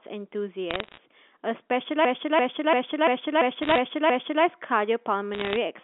enthusiasts a specialised cardiopulmonary